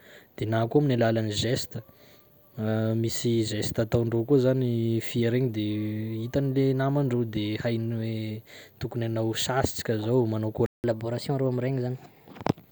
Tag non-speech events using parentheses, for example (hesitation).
de na koa amin'ny alalan'ny geste (hesitation) misy geste ataondreo koa zany fia regny de (hesitation) hitan'ny le namandreo de hainy hoe tokony hanao chasse tsika zao, manao collaboration reo am'regny zany.